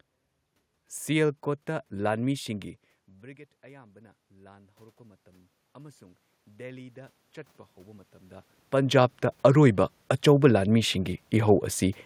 ꯁꯤꯌꯜꯀꯣꯠꯇ ꯂꯥꯟꯃꯤꯁꯤꯡꯒꯤ ꯕ꯭ꯔꯤꯒꯦꯠ ꯑꯌꯥꯝꯕꯅ ꯂꯥꯟ ꯍꯧꯔꯛꯄ ꯃꯇꯝ ꯑꯃꯁꯨꯡ ꯗꯦꯜꯂꯤꯗ ꯆꯠꯄ ꯍꯧꯕ ꯃꯇꯝꯗ ꯄꯟꯖꯥꯕꯇ ꯑꯔꯣꯏꯕ ꯑꯆꯧꯕ ꯂꯥꯟꯃꯤꯁꯤꯡꯒꯤ ꯏꯍꯧ ꯑꯁꯤ